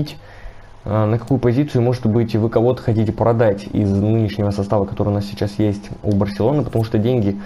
э, на какую позицию, может быть, вы кого-то хотите продать из нынешнего состава, который у нас сейчас есть у Барселоны, потому что деньги,